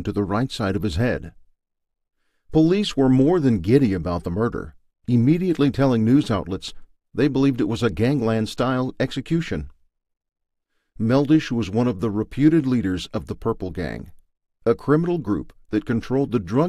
to the right side of his head. Police were more than giddy about the murder, immediately telling news outlets they believed it was a gangland style execution. Meldish was one of the reputed leaders of the Purple Gang, a criminal group that controlled the drug